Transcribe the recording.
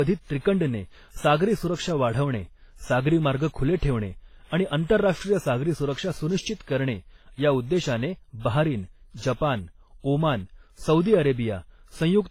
त्रिकंडने, सागरी सुरक्षा वाढवणे, सागरी मार्ग खुले ठेवणे आणि आंतरराष्ट्रीय सागरी सुरक्षा सुनिश्चित करणे या उद्देशाने Bahrain, Japan, Oman, Saudi Arabia, संयुक्त